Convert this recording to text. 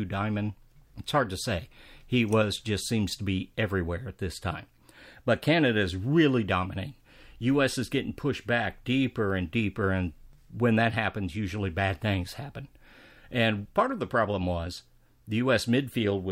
diamond? It's hard to say. He was just seems to be everywhere at this time. But Canada is really dominating. U.S. is getting pushed back deeper and deeper, and when that happens, usually bad things happen. And part of the problem was the U.S. midfield